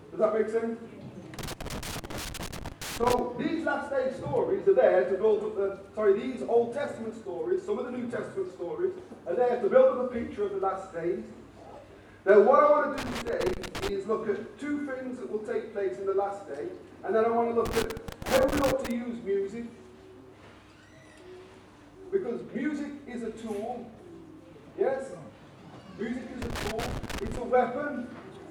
Does that make sense? So these last day stories are there to build up the, sorry, these Old Testament stories, some of the New Testament stories, are there to build up a picture of the last days. Now what I want to do today is look at two things that will take place in the last day, and then I want to look at how we ought to use music. Because music is a tool. Yes? Music is a tool. It's a weapon.